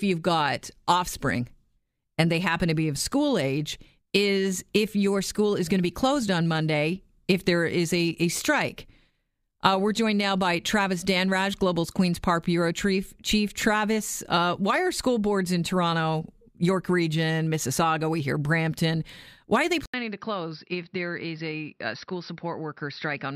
you've got offspring and they happen to be of school age, is if your school is going to be closed on Monday if there is a, a strike. Uh, we're joined now by Travis Dhanraj, Global's Queens Park Bureau Chief. Chief Travis, uh, why are school boards in Toronto, York Region, Mississauga, we hear Brampton, why are they planning to close if there is a, a school support worker strike on